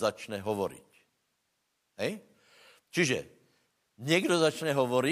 začne hovoriť. Hej? Čiže niekto začne hovoriť